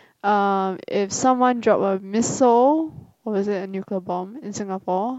um if someone drop a missile what is it a nuclear bomb in Singapore